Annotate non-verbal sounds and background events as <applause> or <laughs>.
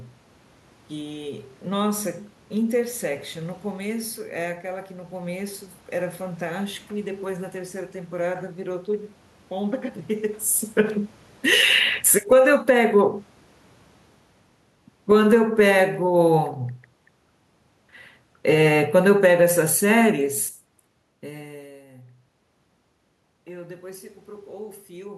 Que, nossa, Intersection, no começo, é aquela que no começo era fantástico e depois na terceira temporada virou tudo ponta cabeça. <laughs> Se- Quando eu pego, quando eu pego, é, quando eu pego essas séries. Eu depois fico procu- ou filme